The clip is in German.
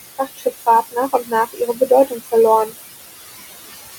Frachtschifffahrt nach und nach ihre Bedeutung verloren.